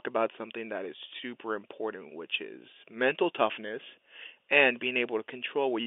about something that is super important, which is mental toughness and being able to control what